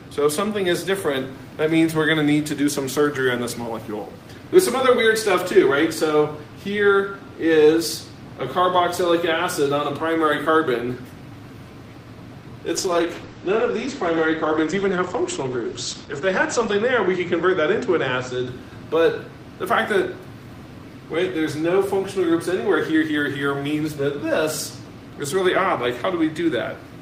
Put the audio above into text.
So if something is different, that means we're gonna need to do some surgery on this molecule. There's some other weird stuff too, right? So here is a carboxylic acid on a primary carbon. It's like none of these primary carbons even have functional groups. If they had something there, we could convert that into an acid, but the fact that right? There's no functional groups anywhere here, here, here means that this is really odd. Like, how do we do that?